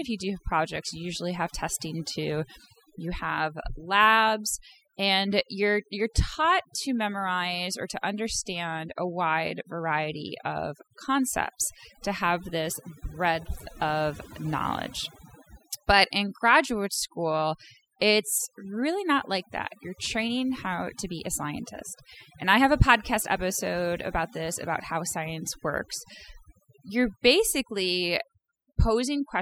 if you do have projects, you usually have testing too. You have labs and you're you're taught to memorize or to understand a wide variety of concepts to have this breadth of knowledge. But in graduate school, it's really not like that. You're training how to be a scientist. And I have a podcast episode about this, about how science works. You're basically posing